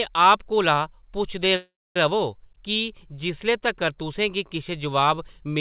आप कोला पुछदे र'वो, "की?," जिसले तक्कर तु'सें गी किश जवाब